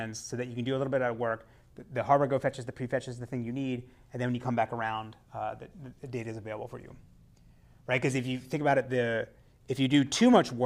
so that you can do a little bit of work, the, hardware go fetches the prefetches the thing you need, and then when you come back around, uh, the, the, data is available for you, right? Because if you think about it, the if you do too much